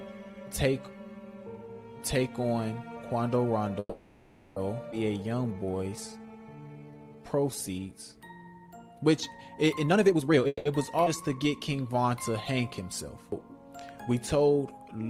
take take on Quando Rondo NBA YoungBoy's proceeds, which it, it, none of it was real. It was all just to get King Von to hang himself. We told